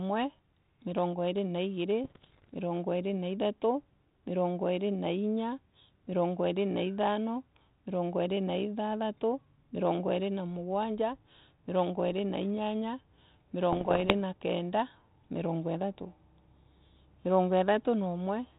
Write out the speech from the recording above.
imwe. mirongo iri na igiri. mirongo iri ithatu. mirngo iri na inya. mirongo iri na ithano. mirongo iri na ithathatu. mirongo iri na mugwanja mirongo iri na inyanya mirongo iri na kenda. mirongo ithatu. mirongo ithatu imwe.